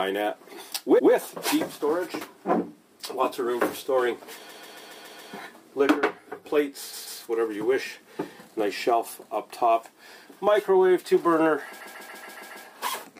dinette with deep storage. Lots of room for storing liquor, plates, whatever you wish. Nice shelf up top. Microwave, two burner,